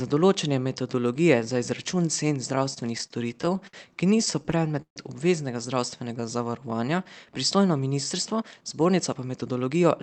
za določanje metodologije za izračun cen zdravstvenih storitev, ki niso predmet obveznega zdravstvenega zavarovanja, pristojno ministrstvo, zbornica pa metodologijo